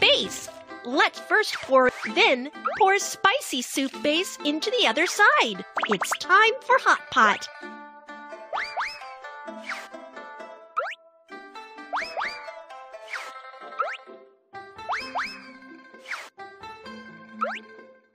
bases. Let's first pour, then pour spicy soup base into the other side. It's time for hot pot.